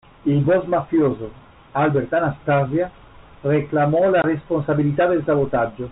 Il boss mafioso Albert Anastasia reclamò la responsabilità del sabotaggio.